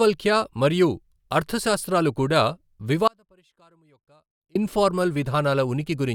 యజ్ఞవల్క్య మరియు అర్థశాస్త్రాలు కూడా వివాద ఇన్ఫార్మల్ విధానాల ఉనికి